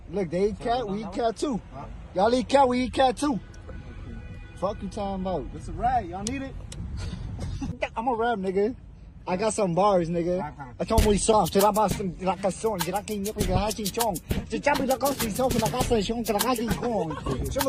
Look, they eat cat, we eat cat too. Y'all eat cat, we eat cat too. Fuck you talking about. That's a ride. Y'all need it? I'm a rap, nigga. I got some bars, nigga. I told me soft. I Te la vas la canción. Te la que ñepo que chong. chinchón. Te chapi la cosa y soft. chong. La casa chon. Te la ga chinchón. Yo